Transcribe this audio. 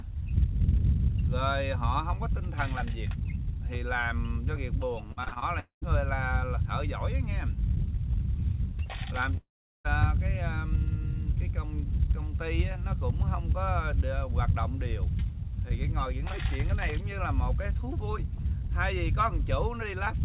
rồi họ không có tinh thần làm việc thì làm cho việc buồn mà họ là người là, là thợ giỏi nghe làm ờ, cái ờ, cái công công ty á, nó cũng không có hoạt động đều thì cái ngồi những nói chuyện cái này cũng như là một cái thú vui thay vì có thằng chủ nó đi Las